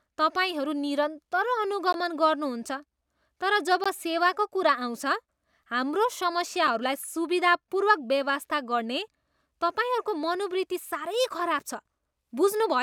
तपाईँहरू निरन्तर अनुगमन गर्नुहुन्छ तर जब सेवाको कुरा आउँछ, हाम्रो समस्याहरूलाई सुविधापूर्वक बेवास्ता गर्ने तपाईँहरूको मनोवृत्ति साह्रै खराब छ। बुझ्नुभयो